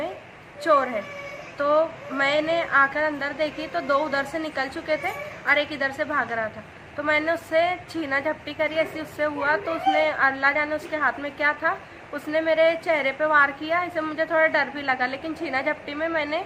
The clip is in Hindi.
में चोर है तो मैंने आकर अंदर देखी तो दो उधर से निकल चुके थे और एक इधर से भाग रहा था तो मैंने उससे छीना झपटी करी ऐसी उससे हुआ तो उसने अल्लाह जाने उसके हाथ में क्या था उसने मेरे चेहरे पे वार किया इसे मुझे थोड़ा डर भी लगा लेकिन छीना झपटी में मैंने